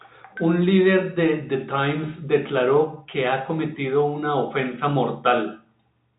Un líder de The Times declaró que "ha cometido una ofensa mortal.